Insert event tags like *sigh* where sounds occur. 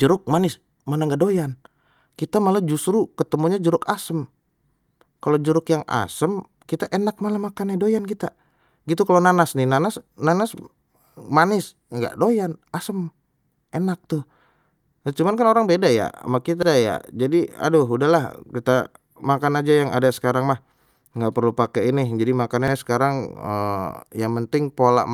jeruk manis malah nggak doyan, kita malah justru ketemunya jeruk asem kalau jeruk yang asem kita enak malah makannya doyan kita. Itu kalau nanas nih nanas nanas manis nggak doyan asem enak tuh, cuman orang kan beda ya sama kita ya, jadi aduh udahlah kita makan aja yang ada sekarang mah, nggak perlu pakai ini jadi makannya sekarang *hesitation* yang penting pola